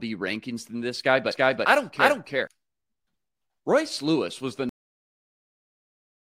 rankings than this guy, but I don't care. Royce Lewis was the